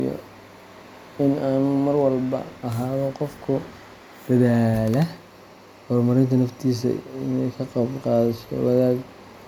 iyo in aan mar walba ahaado qof ku dadaala horumarinta naftiisa iyo ka qayb qaadashada